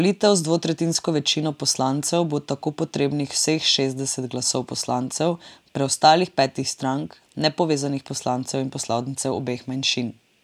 izvolitev z dvotretjinsko večino poslancev bo tako potrebnih vseh šestdeset glasov poslancev preostalih petih strank, nepovezanih poslancev in poslancev obeh manjšin.